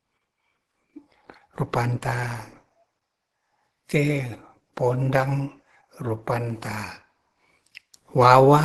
rupanta te pondang rupanta wawah